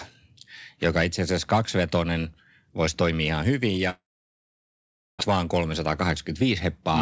joka itse asiassa kaksivetonen voisi toimia ihan hyvin ja, nyt vaan 385 heppaa,